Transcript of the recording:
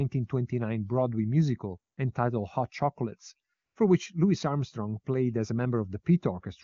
1929 Broadway musical entitled Hot Chocolates, for which Louis Armstrong played as a member of the Pit Orchestra.